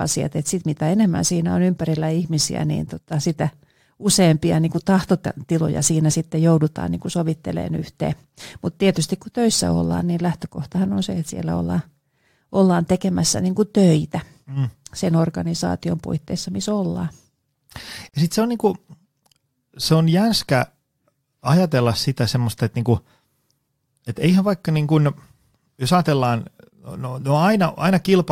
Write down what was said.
asiat. Että sit mitä enemmän siinä on ympärillä ihmisiä, niin tota sitä useampia niin kuin tahtotiloja siinä sitten joudutaan niin kuin sovitteleen yhteen. Mutta tietysti kun töissä ollaan, niin lähtökohtahan on se, että siellä ollaan, ollaan tekemässä niin kuin töitä mm. sen organisaation puitteissa, missä ollaan. Ja sit se on, niin kuin, se on jänskä ajatella sitä semmoista, että, niinku, että eihän vaikka, niinku, jos ajatellaan, no, no aina, aina